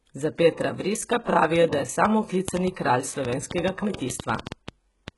Za Petra Vriska pravijo, da je samooklicani kralj slovenskega kmetijstva.